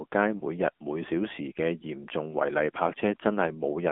街每日每小時嘅嚴重違例泊車真係冇人